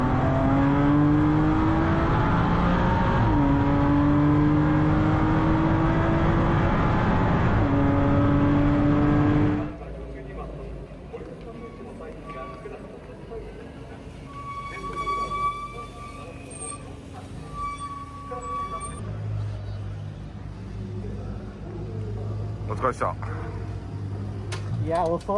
遅